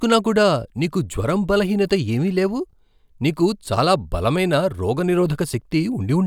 కూడా, నీకు జ్వరం, బలహీనత ఏమీ లేవు. నీకు చాలా బలమైన రోగనిరోధక శక్తి ఉండి